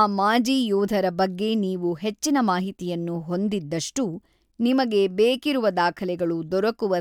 ಮಾಜಿ ಯೋಧರ ಬಗ್ಗೆ ನೀವು ಹೆಚ್ಚಿನ ಮಾಹಿತಿಯನ್ನು ಹೊಂದಿದ್ದಷ್ಟೂ, ನಿಮಗೆ ಬೇಕಿರುವ ದಾಖಲೆಗಳು ದೊರಕುವ